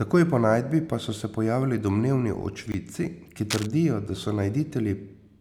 Takoj po najdbi pa so se pojavili domnevni očividci, ki trdijo, da so najditelji